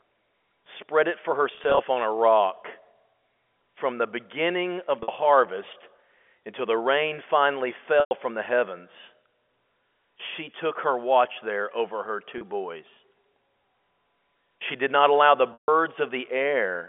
spread it for herself on a rock. From the beginning of the harvest until the rain finally fell from the heavens, she took her watch there over her two boys. She did not allow the birds of the air